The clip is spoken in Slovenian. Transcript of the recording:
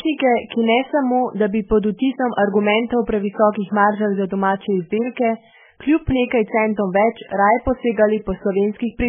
ki ne samo, da bi pod vtisom argumentov o previsokih maržah za domače izdelke kljub nekaj centom več raje posegali po slovenskih